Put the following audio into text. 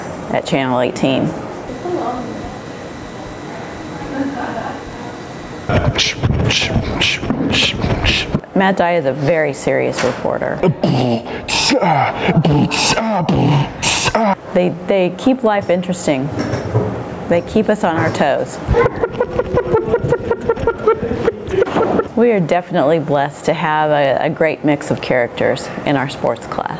at Channel 18. Matt Dye is a very serious reporter. They, they keep life interesting. They keep us on our toes. we are definitely blessed to have a, a great mix of characters in our sports class.